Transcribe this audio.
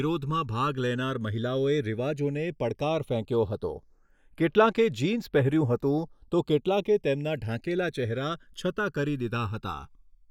વિરોધમાં ભાગ લેનાર મહિલાઓએ રિવાજોને પડકાર ફેંક્યો હતો, કેટલાંકે જીન્સ પહેર્યું હતું, તો કેટલાંકે તેમના ઢાંકેલા ચહેરા છતા કરી દીધા હતા.